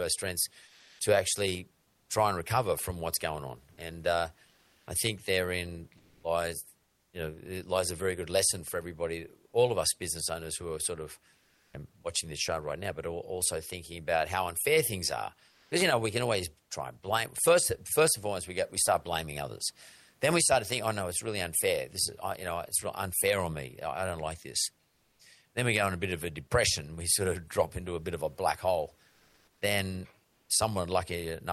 our strengths to actually try and recover from what's going on. And uh, I think therein lies, you know, lies a very good lesson for everybody, all of us business owners who are sort of you know, watching this show right now, but also thinking about how unfair things are. Because you know we can always try and blame. First, first and foremost, we get we start blaming others. Then we start to think, oh no, it's really unfair. This is, you know, it's unfair on me. I don't like this. Then we go in a bit of a depression. We sort of drop into a bit of a black hole. Then someone lucky enough